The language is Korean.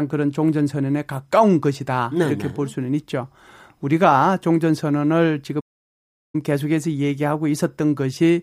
그런 종전선언에 가까운 것이다 네네. 이렇게 네. 볼 수는 있죠. 우리가 종전선언을 지금 계속해서 얘기하고 있었던 것이